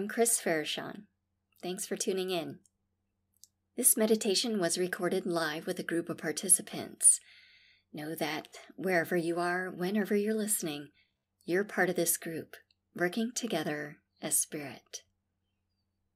I'm Chris Farishon. Thanks for tuning in. This meditation was recorded live with a group of participants. Know that wherever you are, whenever you're listening, you're part of this group, working together as spirit.